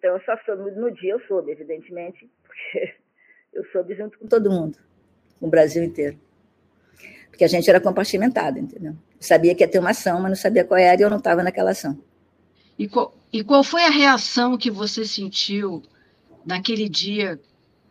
eu só soube, no dia eu soube, evidentemente, porque eu soube junto com todo mundo, com o Brasil inteiro. Porque a gente era compartimentado, entendeu? Eu sabia que ia ter uma ação, mas não sabia qual era e eu não estava naquela ação. E qual, e qual foi a reação que você sentiu naquele dia